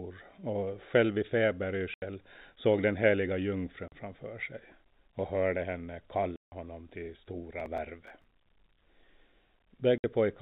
och själv i feberyrsel såg den heliga jungfrun framför sig och hörde henne kalla honom till stora värve. Bägge pojkarna